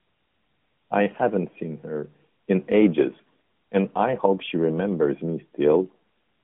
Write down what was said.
I haven’t seen her in ages, and I hope she remembers me still!